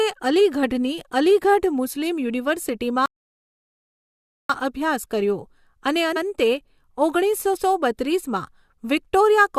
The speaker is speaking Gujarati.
અલીગઢની અલીગઢ મુસ્લિમ યુનિવર્સિટીમાં અભ્યાસ કર્યો અને અંતે ઓગણીસસો બત્રીસમાં વિક્ટોરિયા